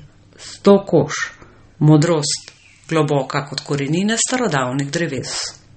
sto kož, modrost, globoka kot korenine starodavnih dreves.